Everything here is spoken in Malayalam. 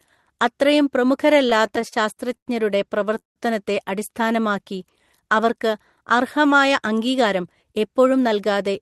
അത്രയും പ്രമുഖരല്ലാത്ത ശാസ്ത്രജ്ഞരുടെ പ്രവർത്തനത്തെ അടിസ്ഥാനമാക്കി അവർക്ക് അർഹമായ അംഗീകാരം എപ്പോഴും നൽകാതെ,